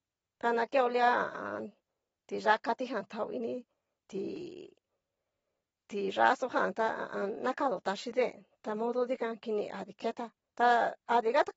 na keo lia ha a an. tiyá kati jan tao ini, ti tiyáxo jan tá ha a an. nakadotá chín deen ta modo dikan kini adi ketá ta adiga